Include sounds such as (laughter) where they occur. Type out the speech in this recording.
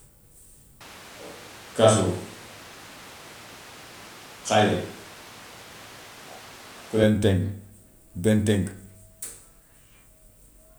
(noise) kasu, xay, kurenteŋ, benténk